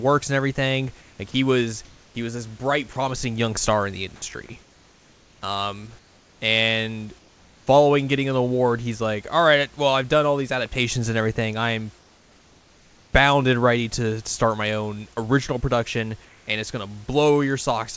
works and everything. Like he was he was this bright, promising young star in the industry, um, and following getting an award, he's like, all right, well, I've done all these adaptations and everything. I'm bound and ready to start my own original production, and it's going to blow your socks